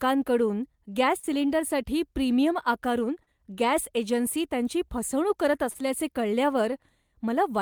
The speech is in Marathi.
लोकांकडून गॅस सिलिंडरसाठी प्रीमियम आकारून गॅस एजन्सी त्यांची फसवणूक करत असल्याचे कळल्यावर मला